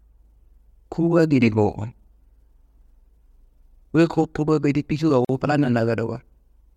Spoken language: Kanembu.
kumbu akidi guwuko, wuyi ku tuku akedi bikiwa wu fulanun na kotoko.